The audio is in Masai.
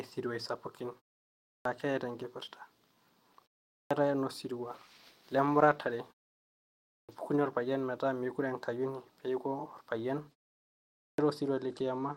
isiruaii lsapukin laa ketaa enkipirta ,ketaii enosiruaa lemuratare itupukuni olpayian metaa mekure enkayioni peaku olapyian, netaii osiruaa